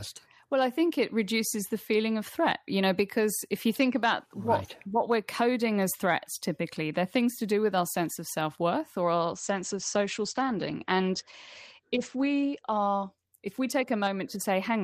Well, I think it reduces the feeling of threat, you know, because if you think about what, right. what we're coding as threats typically, they're things to do with our sense of self worth or our sense of social standing. And if we are, if we take a moment to say, hang